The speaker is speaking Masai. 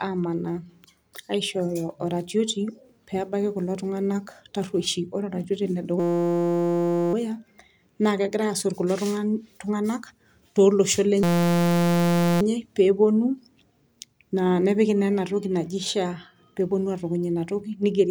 amanaa aishooyo oratioti pebaiki kulo tunganak taruoshi. Ore oratioti le dukuya naa kegirae asot kulo tunganak toloshon lenye peponu naa nepiki naa ena toki naji sha , peeponu atukuny ina toki , nigeri